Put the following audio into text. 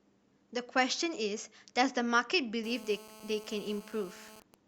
the question is does the market believe they they can improve